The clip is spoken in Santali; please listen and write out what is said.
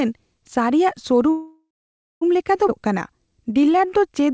ᱥᱟᱹᱨᱤᱭᱟᱜ ᱥᱳᱨᱩᱢ ᱞᱮᱠᱟ ᱫᱚ ᱠᱟᱱᱟ ᱾ ᱰᱤᱞᱟᱨ ᱫᱚ